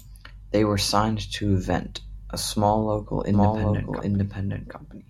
They were signed to Vent, a small local Independent company.